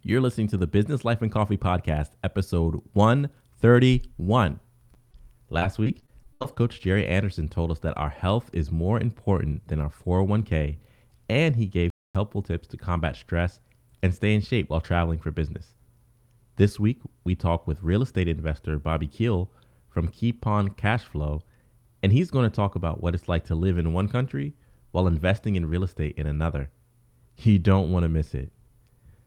You're listening to the Business Life and Coffee Podcast, episode 131. Last week, health coach Jerry Anderson told us that our health is more important than our 401k, and he gave helpful tips to combat stress and stay in shape while traveling for business. This week, we talk with real estate investor Bobby Keel from Cash Cashflow, and he's going to talk about what it's like to live in one country while investing in real estate in another. You don't want to miss it.